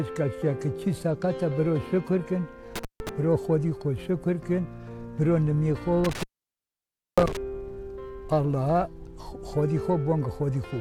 کشیا که چی ساقتا برو شکر کن برو خودی خو شکر کن برو نمی خواه الله خودی خو بانگ خودی خو